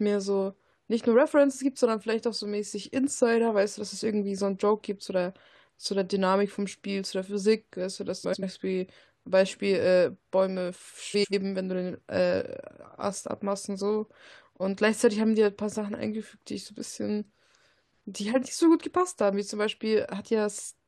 mehr so nicht nur References gibt, sondern vielleicht auch so mäßig Insider, weißt du, dass es irgendwie so einen Joke gibt zu der, zu der Dynamik vom Spiel, zu der Physik, weißt du, dass zum Beispiel, Beispiel äh, Bäume f- schweben, wenn du den äh, Ast abmachst und so. Und gleichzeitig haben die halt ein paar Sachen eingefügt, die ich so ein bisschen die halt nicht so gut gepasst haben. Wie zum Beispiel hat ja